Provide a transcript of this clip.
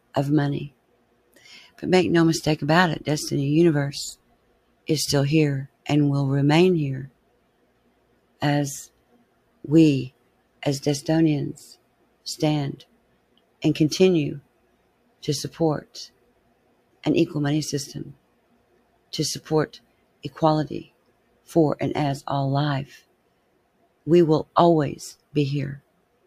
of money. But make no mistake about it, Desteni Universe is still here and will remain here as we, as Destonians, stand and continue to support an equal money system to support equality for and as all life. We will always be here.